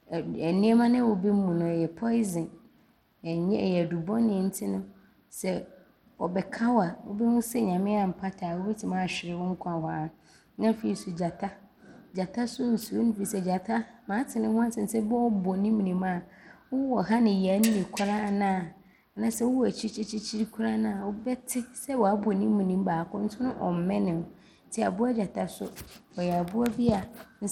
Nnoɔma na a ɔwɔ bɛ mu no, ɔyɛ awuduro. Ɔnyɛ. Ɔyɛ adubɔne. Sɛ ɔbɛka wo a, wobɛhu sɛ Nyame ampata a wobɛtim aahwere wo nkwa hɔ a ne afei so gyata. Gyata so nsuro no firi sɛ, gyata maate ne ho asɛm sɛ, bɛɛ ɔbɔ ne menem a, wowɔ ha ne yanne koraa na anaasɛ wowɔ akyirikyirikyiri koraa na a, wobɛte sɛ waabɔ ne menem baako so ne ɔɔmɛnee wo nti aboa gyata so deɛ, ɔyɛ aboa bi a,